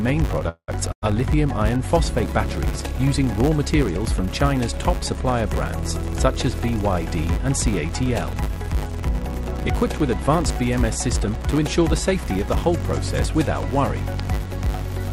main products are lithium iron phosphate batteries using raw materials from China's top supplier brands such as BYD and CATL equipped with advanced BMS system to ensure the safety of the whole process without worry.